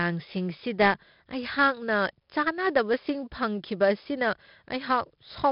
ꯆꯥꯡꯁꯤꯡꯁꯤꯗ ꯑꯩꯍꯥꯛꯅ ꯆꯥꯅꯗꯕꯁꯤꯡ ꯐꯪꯈꯤꯕ ꯑꯁꯤꯅ ꯑꯩꯍꯥꯛ